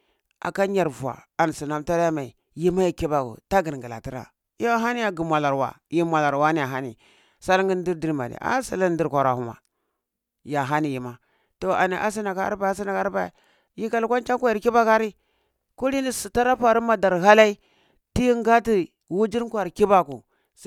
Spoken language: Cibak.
aka nyar vua ani sunam tara iya mai yima yi kibaku ta gir ngla tira yo ahani ya gh mualar wa? Yi mualar wane ahani salirnye diddir madi salir ndir kwara huma ya hani yima, toh ani asna ka arpa asna ka arpa yika likwa cha kwayar kibakan kulini si tara faru mada ha lai, nyi ngati wujur kwayar kibaku